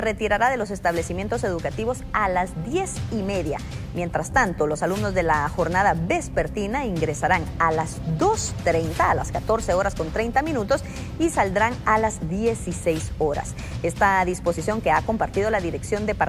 retirará de los establecimientos educativos a las 10 y media. Mientras tanto, los alumnos de la jornada vespertina ingresarán a las 2.30, a las 14 horas con 30 minutos y saldrán a las 16 horas. Esta disposición que ha compartido la Dirección